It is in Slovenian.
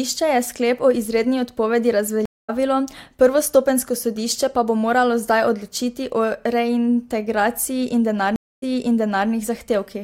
je sklep o izredni odpovedi razveljavilo, prvostopenjsko sodišče pa bo moralo zdaj odločiti o reintegraciji in denarnih zahtevkih.